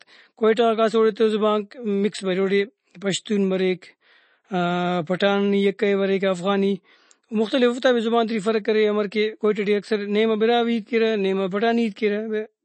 کوئٹہ غا کاسہ اوڑے تو زبانک مکس مریرہ اوڑے پشتون بریک پٹھانی یکہ بریک افغانی مختلف اوفتا بھی زبان تے ٹی فرق امر کہ اکثر نیمہ براہوئی ہیت کیرہ نیمہ پٹھانی ہیت کیرہ